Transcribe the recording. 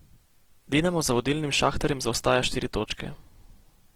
Dinamo za vodilnim Šahtarjem zaostaja štiri točke.